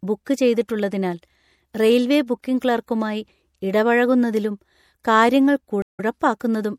book ചെയ്തിട്ടുള്ളതിനാൽ railway booking ക്ലാർക്കുമായി ഇടപഴകുന്നതിലും കാര്യങ്ങൾ കുഴപ്പാക്കുന്നതും